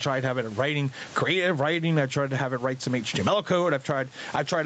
tried having it writing creative writing. I tried to have it write some HTML code. I've tried I tried